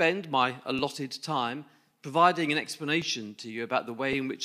spend my allotted time providing an explanation to you about the way in which